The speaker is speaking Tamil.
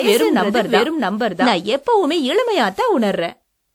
வயசுன்றது வெறும் நம்பர்தான். நான் எப்பவுமே இளமையாத்தான் உணருறேன்.